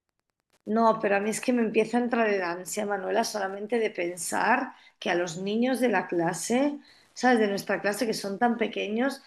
No, pero a mí es que me empieza a entrar el ansia, Manuela, solamente de pensar que a los niños de la clase, ¿sabes? De nuestra clase, que son tan pequeños,